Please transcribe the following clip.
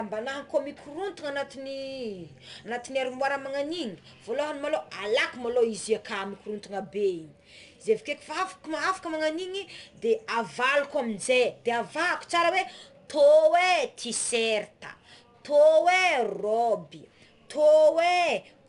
lambana koa mikorontagna anatigny anatigny armoara magnagn'igny voalohany maloha alako malo izy aka mikorontgna be igny ize avakeo afaka afaka magnagno igny de avaloko amizay de avahako tsara hoe to é tiserta to é rôby to é